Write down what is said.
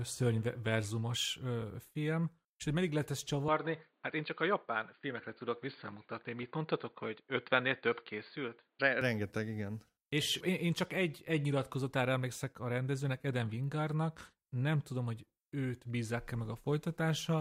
szörnyverzumos film. És hogy meddig lehet ezt csavarni? Hát én csak a japán filmekre tudok visszamutatni. Mit mondtatok, hogy 50-nél több készült? rengeteg, igen. És én, én csak egy, egy nyilatkozatára emlékszek a rendezőnek, Eden Wingardnak, nem tudom, hogy őt bízzák meg a folytatása,